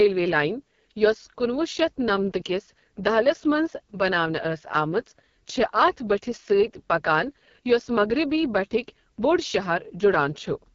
Railway line, یوٚس کُنہٕ وُہ شتھ نمتھہٕ کِس دہلِس منٛز بناونہٕ ٲس آمٕژ چھِ اتھ بٔٹھِس سۭتۍ پکان یُس مغربی بٔٹھٕکۍ بٔڑ شہر جُڑان چھِ۔۔